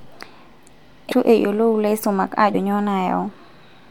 Eitu eyiolou laisumak ajo nyoo nayau.